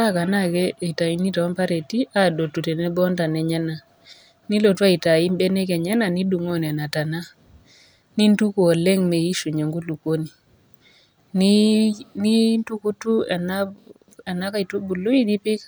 saaka naa eitaini toombareti aadotu tenebo mbenek enyena. Nilotu aitai imbenek enyena nidung'oo nena tana, nintuku oleng meishunye enkulukuoni. Nintukutu ena kaitubului nipik